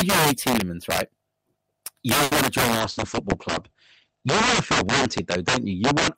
Youri Tielemans, right, you want to join Arsenal Football Club. You want to feel wanted, though, don't you? You want